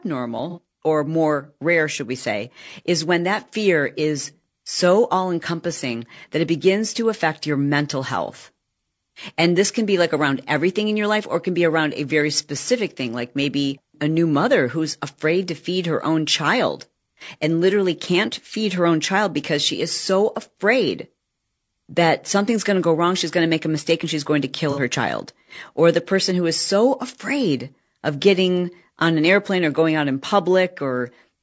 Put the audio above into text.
abnormal, or more rare, should we say, is when that fear is so all encompassing that it begins to affect your mental health. And this can be like around everything in your life, or it can be around a very specific thing, like maybe a new mother who's afraid to feed her own child and literally can't feed her own child because she is so afraid that something's going to go wrong, she's going to make a mistake and she's going to kill her child. Or the person who is so afraid of getting on an airplane or going out in public or